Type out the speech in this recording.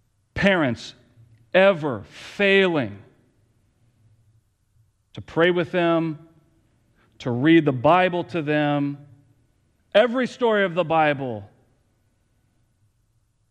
parents ever failing to pray with them, to read the Bible to them, every story of the Bible,